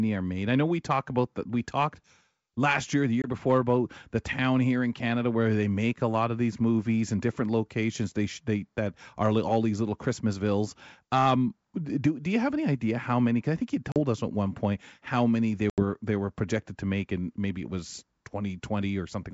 are made? I know we talk about that. We talked last year, the year before, about the town here in Canada where they make a lot of these movies in different locations. They they that are all these little Christmasvilles. Um, do do you have any idea how many? Cause I think you told us at one point how many they were they were projected to make, and maybe it was 2020 or something